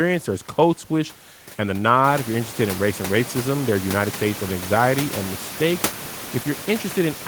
experience, there's Code Switch and The Nod. If you're interested in race and racism, there's United States of Anxiety and The Stakes. If you're interested in